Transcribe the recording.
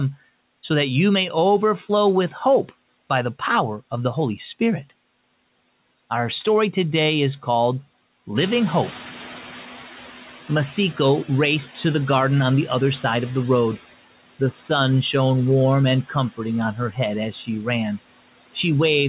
so that you may overflow with hope by the power of the Holy Spirit. Our story today is called Living Hope Masiko raced to the garden on the other side of the road. The sun shone warm and comforting on her head as she ran. She waved